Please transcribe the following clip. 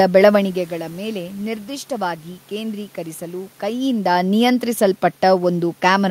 ಬೆಳವಣಿಗೆಗಳ ಮೇಲೆ ನಿರ್ದಿಷ್ಟವಾಗಿ ಕೇಂದ್ರೀಕರಿಸಲು ಕೈಯಿಂದ ನಿಯಂತ್ರಿಸಲ್ಪಟ್ಟ ಒಂದು